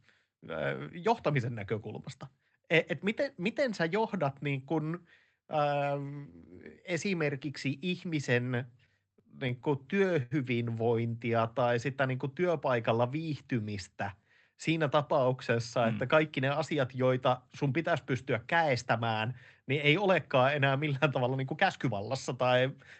eh, johtamisen näkökulmasta. E, Että miten, miten sä johdat niin kuin, äh, esimerkiksi ihmisen niin kuin työhyvinvointia tai sitä niin kuin työpaikalla viihtymistä – siinä tapauksessa, mm. että kaikki ne asiat, joita sun pitäisi pystyä käestämään, niin ei olekaan enää millään tavalla niin kuin käskyvallassa tai,